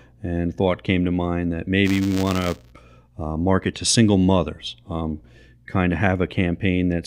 And thought came to mind that maybe we want to uh, market to single mothers, um, kind of have a campaign that